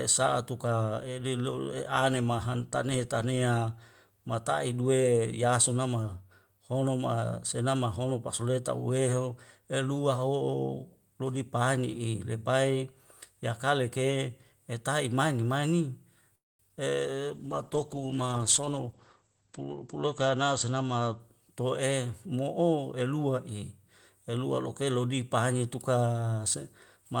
esa'a tuka e liloho e'ane mahantania tania mau tai duwe yasunama honoma senam mahono pas lula taweho elua ho'o lobi pani'i lepai yakale ke etai mani mani e batokung ma sono pu pulau karna sanam malaut tua e mo'o elua i elua loke lobi pani tu ka se'